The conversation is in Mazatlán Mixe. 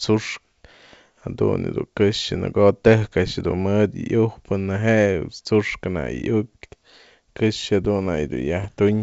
tsu'uxkë jadun dun yë dun këxë në ko'o tëjk a'ax dun mëdë yujpë nëjë'ë tsu'uxkë na'ak yë yu'uk këxë dun na'ak yë yajtu'uny